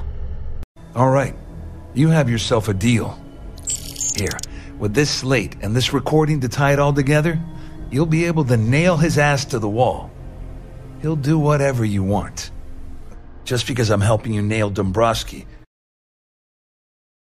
All right. You have yourself a deal. Here, with this slate and this recording to tie it all together, you'll be able to nail his ass to the wall. He'll do whatever you want. Just because I'm helping you nail Dombrowski.